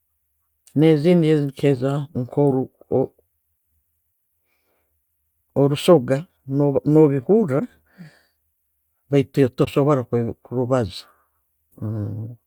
ne'zindi nka oru, orusoga, noruhura baitu tosobora kurubaaza.